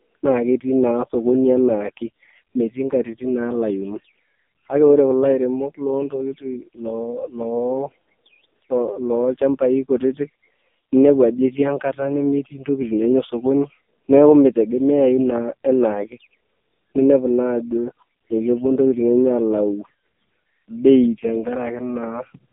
naa ketii naa osokoni enaake meetii inkatitin naalauni kake ore ilairemok loontokitin loo olchambai kutitik inepeku enkati nemetii intokitin enyanak sokoni neeku meitegemeyau enaake ninepu naaji ajo ekepuo intokitin enye aalau bei tenkaraki naa